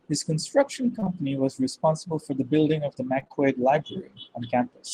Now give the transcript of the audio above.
His construction company was responsible for the building of the McQuaid Library on campus.